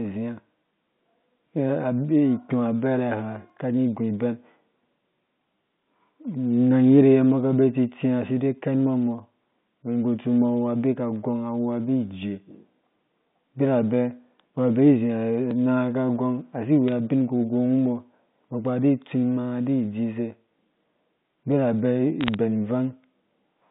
zia abi ikpu abɛrɛ ha kam iguibɛn, inang iyirye umbɔ aka abee itsitsia asi ide kɛnmbɔ umbɔ, ubinkutsu awu abikagong awu abi ijee abirabɛ ababeeizi anang kagong asiiwea ubiu kughon ru umbɔ adi tsu imanga di dzise berebɛ ubɛn ivangə